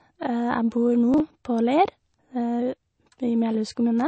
Jeg bor nå på Ler i Melhus kommune.